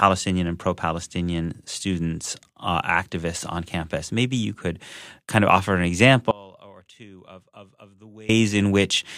Palestinian and pro Palestinian students, uh, activists on campus. Maybe you could kind of offer an example ways in which